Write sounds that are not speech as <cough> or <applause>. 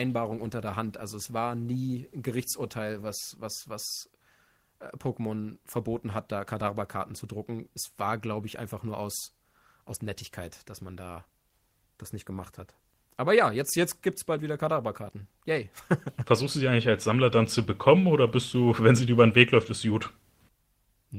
Vereinbarung unter der Hand. Also es war nie ein Gerichtsurteil, was, was, was äh, Pokémon verboten hat, da kadabra karten zu drucken. Es war, glaube ich, einfach nur aus, aus Nettigkeit, dass man da das nicht gemacht hat. Aber ja, jetzt, jetzt gibt es bald wieder kadabra karten Yay. <laughs> Versuchst du sie eigentlich als Sammler dann zu bekommen oder bist du, wenn sie dir über den Weg läuft, ist gut?